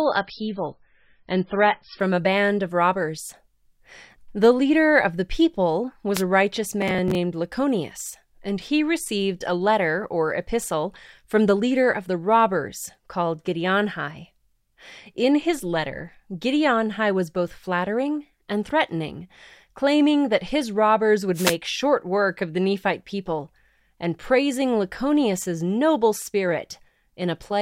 upheaval and threats from a band of robbers. The leader of the people was a righteous man named Lachoneus, and he received a letter or epistle from the leader of the robbers called Giddianhi. In his letter, Giddianhi was both flattering and threatening, claiming that his robbers would make short work of the Nephite people, and praising Lachoneus's noble spirit in a play